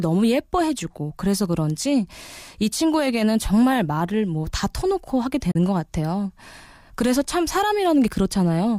너무 예뻐해주고 그래서 그런지 이 친구에게는 정말 말을 뭐 다 터놓고 하게 되는 것 같아요. 그래서 참 사람이라는 게 그렇잖아요.